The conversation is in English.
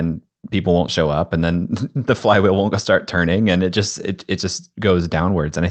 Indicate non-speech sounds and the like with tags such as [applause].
then people won't show up and then [laughs] the flywheel won't start turning and it just it it just goes downwards. And I